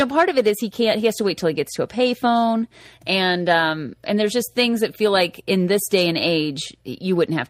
know, part of it is he can't. He has to wait till he gets to a payphone, and um, and there's just things that feel like in this day and age you wouldn't have